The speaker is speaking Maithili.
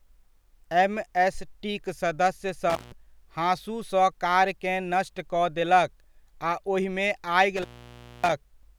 एमएसटीक सदस्यसभ हाँसूसँ कारकेँ नष्ट कऽ देलक आ ओहिमे आगि